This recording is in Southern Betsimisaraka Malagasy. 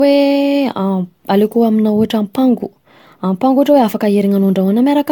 hoe:alaiko aminà ohatra ampango, ampango ohatra hoe afaka aherina anao andrahoina miaraka